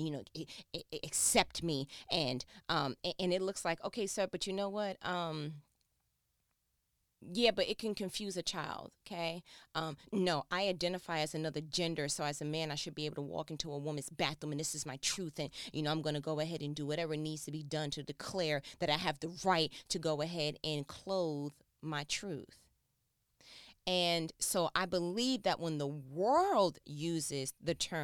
you know, accept me. And, um, and it looks like, okay, sir, but you know what? Um, yeah, but it can confuse a child. Okay. Um, no, I identify as another gender. So as a man, I should be able to walk into a woman's bathroom and this is my truth. And, you know, I'm going to go ahead and do whatever needs to be done to declare that I have the right to go ahead and clothe my truth. And so I believe that when the world uses the term